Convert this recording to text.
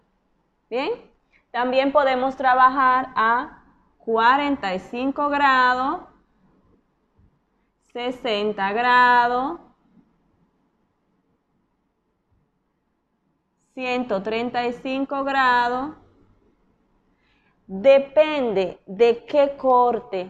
Bien, también podemos trabajar a 45 grados, 60 grados, 135 grados. Depende de qué corte,